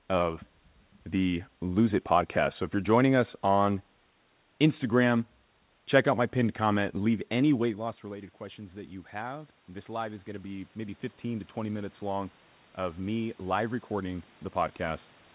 of the Lose It podcast. So if you're joining us on Instagram, check out my pinned comment. Leave any weight loss related questions that you have. This live is going to be maybe 15 to 20 minutes long of me live recording the podcast.